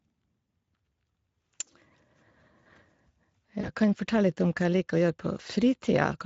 Ja, kan fortelle litt om hva jeg liker å gjøre på fritida,